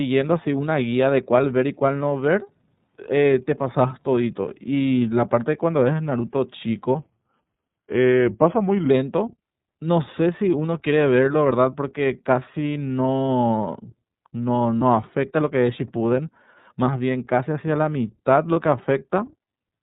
siguiendo así una guía de cuál ver y cuál no ver, eh, te pasas todito. Y la parte de cuando ves Naruto chico. Eh, pasa muy lento. No sé si uno quiere verlo, ¿verdad? Porque casi no, no, no afecta lo que es Shippuden. Más bien casi hacia la mitad lo que afecta.